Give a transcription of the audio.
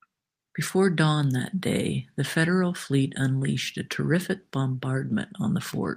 Before dawn that day, the Federal fleet unleashed a terrific bombardment on the fort.